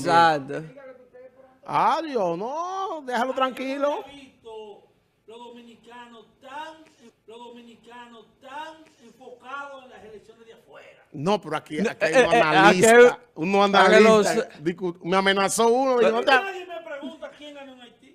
Exacto. Adiós, no, déjalo tranquilo. Los dominicanos tan enfocados en las elecciones de afuera. No, pero aquí, aquí hay eh, un eh, eh, analista. uno analista. me amenazó uno. Nadie me pregunta quién en Haití.